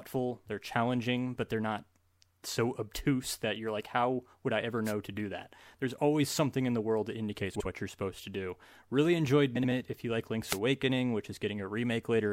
thoughtful, they're challenging, but they're not so obtuse that you're like, how would I ever know to do that? There's always something in the world that indicates what you're supposed to do. Really enjoyed Minute if you like Link's Awakening, which is getting a remake later